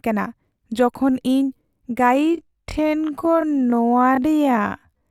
ᱠᱟᱱᱟ ᱡᱚᱠᱷᱚᱱ ᱤᱧ ᱜᱟᱭᱤᱰ ᱴᱷᱮᱱ ᱠᱷᱚᱱ ᱱᱚᱣᱟ ᱨᱮᱭᱟᱜ